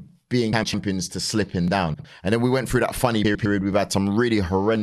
being champions to slipping down. And then we went through that funny period. We've had some really horrendous